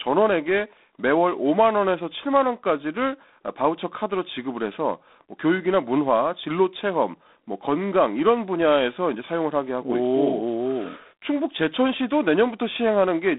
전원에게 매월 5만 원에서 7만 원까지를 바우처 카드로 지급을 해서 뭐 교육이나 문화, 진로 체험, 뭐 건강 이런 분야에서 이제 사용을 하게 하고 있고 오. 충북 제천시도 내년부터 시행하는 게